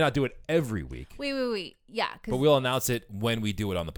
not do it every week. Wait, wait, wait. Yeah, but we'll announce it when we do it on the